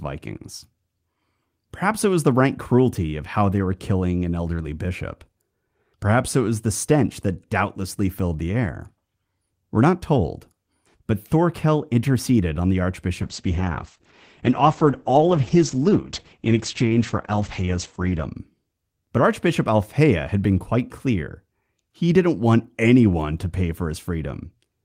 Jomsvikings. Perhaps it was the rank cruelty of how they were killing an elderly bishop. Perhaps it was the stench that doubtlessly filled the air. We're not told, but Thorkel interceded on the archbishop's behalf and offered all of his loot in exchange for Ælfheah's freedom. But Archbishop Ælfheah had been quite clear. He didn't want anyone to pay for his freedom,